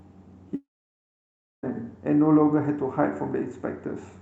he tenant and no longer had to hide from the inspectors